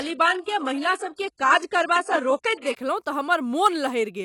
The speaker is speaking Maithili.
तालिबानकेँ महिलासभकेँ काज करबासँ रोकैत देखलहुँ तऽ हमर मन लहरि